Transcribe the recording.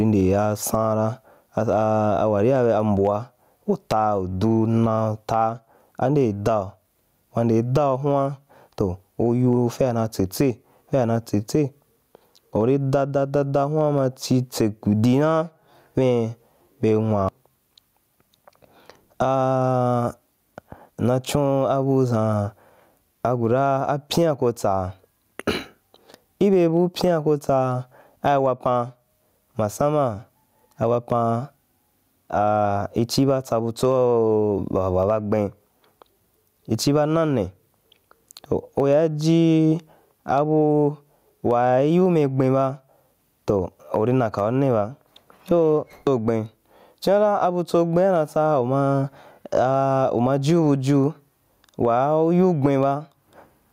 nde asaan ra a weria ambu a u duna taa ande dau undei dau huan, toh u yiu faria na tse tse foria na tse tse uri da da da dahuan ma chi i tse kudina vin bel nwa a mna chon abu ʒa guda pyian ko tsaa ibe buu pyian ko tsua ai wapan masama a wapan a ichi ba tsa butso wa bagben ichì baa nane, toh u yori jí abu wai yiu mi gben ba to uri nakan ne ba so ufso gbeni chīara abutsou fben unai tsa uma a una jiu buju waa u yiu gben ba